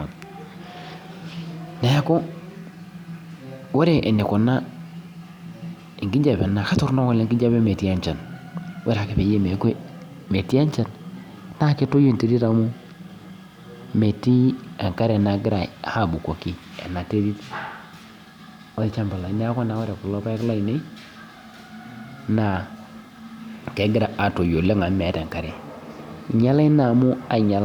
neeku ore eneikuna enkijiape atotonok enkijiape metii enchan amu ore metii enchan naa ketotu enkop neeku ore kulo paek lainei kegira aatoyu oleng amu meeta ekare